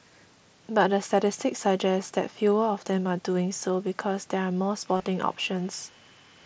but the statistics suggest that fewer of them are doing so because there are more sporting options